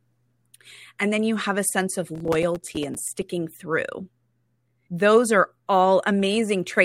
And then you have a sense of loyalty and sticking through. Those are all amazing traits,